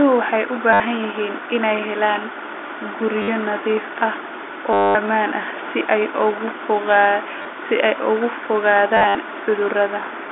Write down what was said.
waxay u baahan yihiin inay helaan guryo nadiif ah ammaan ah si ay uga fogaadaan cudurrada.